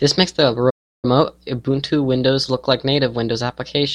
This makes the remote Ubuntu windows look like native Windows applications,